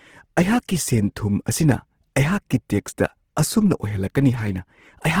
ꯑꯩꯍꯥꯛꯀꯤ ꯁꯦꯟ-ꯊꯨꯝ ꯑꯁꯤꯅ ꯑꯩꯍꯥꯛꯀꯤ ꯇꯦꯛꯁꯇ ꯑꯁꯨꯝꯅ ꯑꯣꯏꯍꯜꯂꯛꯀꯅꯤ ꯍꯥꯏꯅ